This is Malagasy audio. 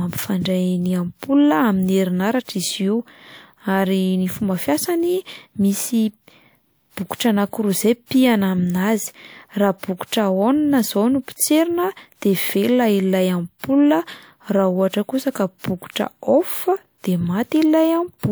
mampifandray ny ampola amin'ny herinaratra izy io ary ny fomba fiasany misy bokotra anankiroa izay pihina aminazy, raha bokotra on izao no potserina de velona ilay ampola, raha ohatra kosa ka bokotra off de maty ilay ampola.